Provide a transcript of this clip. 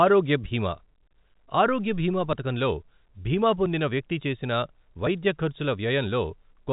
ఆరోగ్యభీమా, ఆరోగ్య భీమా పథకంలో భీమా పొందిన వ్యక్తి చేసిన వైద్య ఖర్చుల వ్యయంలో